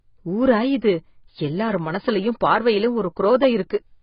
ஊரா இது எல்லார் மனசுலயும் பார்வையிலும் ஒரு குரோதம் இருக்கு.